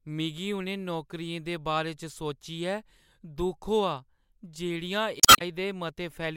मिगी उ'नें नौकरियें दे बारे च सोचियै दुख होआ जेह्ड़ियां एआई दे मते फैली